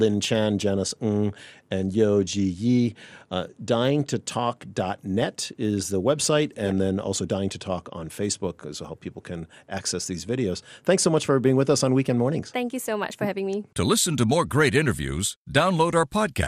Lin Chan, Janice Ng, and Yo Ji Yi. Uh, dyingtotalk.net is the website, and then also Dying to Talk on Facebook is how people can access these videos. Thanks so much for being with us on Weekend Mornings. Thank you so much for having me. To listen to more great interviews, download our podcasts